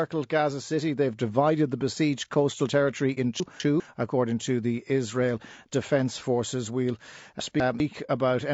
Gaza City. They've divided the besieged coastal territory in two, according to the Israel Defense Forces. We'll um, speak about